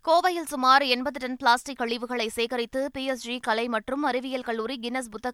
கோவையில் சுமார் எண்பது டன் பிளாஸ்டிக் கழிவுகளை சேகரித்து பிஎஸ்ஜி கலை மற்றும் அறிவியல் கல்லூரி கின்னஸ்